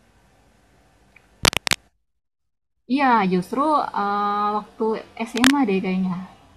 Iya, justru eh, waktu SMA deh kayaknya.